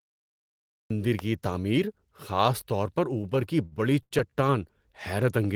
مندر کی تعمیر، خاص طور پر اوپر کی بڑی چٹان حیرت انگیز